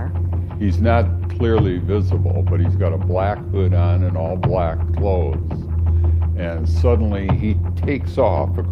He's not clearly visible, but he's got a black hood on and all black clothes. And suddenly he takes off